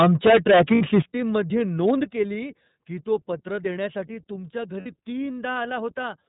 आमच्या ट्रॅकिंग सिस्टीममध्ये नोंद केली की तो पत्र देण्यासाठी तुमच्या घरी तीनदा आला होता,